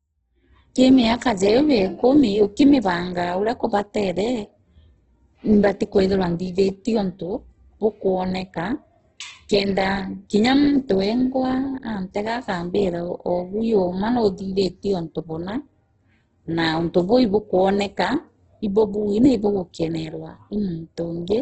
kii miaka jeu ikumi ukimibengaa uria kubatere imbati kwithirwa nthithitie untu bukwanoka kendo kinya muntu wengwa aantega akambira o oogu ii uma nulithithitie ontu buna naa untu buli ibakwoneka ibabu naaibugukenerwa ii muntuungi